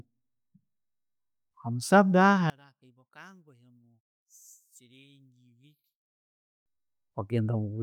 amusago aho oyiyeho siringi biibiiri ogenda ongure